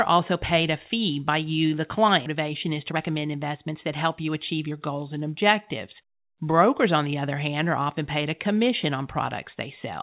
also paid a fee by you, the client, motivation is to recommend investments that help you achieve your goals and objectives. Brokers, on the other hand, are often paid a commission on products they sell.